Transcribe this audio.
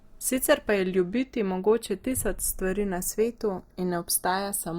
Sicer pa je ljubiti mogoče tisoč stvari na svetu in ne obstaja samo